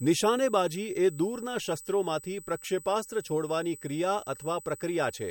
નિશાનેબાજી એ દૂરના શસ્ત્રોમાંથી પ્રક્ષેપાસ્ત્ર છોડવાની ક્રિયા અથવા પ્રક્રિયા છે.